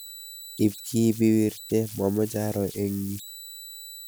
Ib kii biwirte, mameche aro eng yu.